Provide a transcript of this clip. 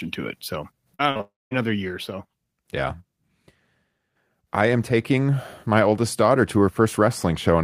to it. So I don't know. another year or so. Yeah. I am taking my oldest daughter to her first wrestling show in